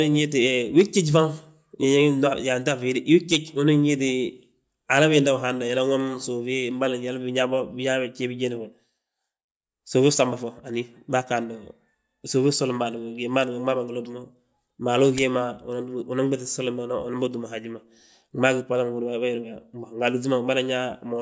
weeti hee, wii jjéji fan, unan weeti, inan womi suufi mboli njali mbinyaa bo, biyaa wi jébijen. Suufi fsamba fo, hani bâa suufi fsoli bân fiin bâan gmaa bângi loti mo. Maalu uhii ma, unan ɓéŧi gseli ma unan bàtúm haji ma, gmaa gí gbala ma húrin yaa, nga alúŧi ma bânan yaa mooni